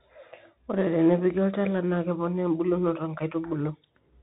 ore tenepiki olchala naa keponaa ebulunoto o nkaitubulu